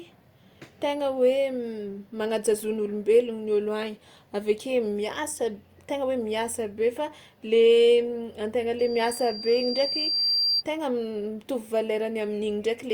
tegna hoe m- magnaja zon'olombelona ny ôlo agny avy ake miasa tegna hoe miasa be fa le an-tegna le miasa be igny ndraiky tegna m- mitovy valerany amin'igny ndraiky le